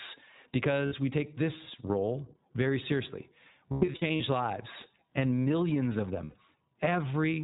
because we take this role very seriously. We get to change lives and millions of them every